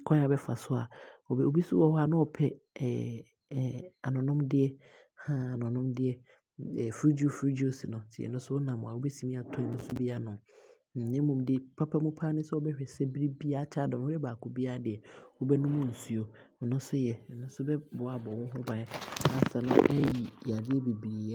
kwan a wobɛfa so a, obi nso wɔ hɔ a na ɔpɛ anonomdeɛ anonomdeɛ, Fruit juice Fruit juice nom, nti ɛno nso wonam a wobɛtumi atɔ ɛno nso bi aanom. Na mmom ne papa mu paa ne sɛ wobɛhwɛ sɛ dɔnhwere baako biaa deɛ wobɛnom nsuo, ɛno nso yɛ. Ɛno nso bɛboa aabɔ wo bane, asane aayi yareɛ pii